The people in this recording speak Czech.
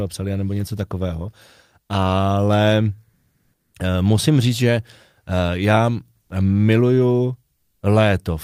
psali, nebo něco takového. Ale eh, musím říct, že já miluju léto v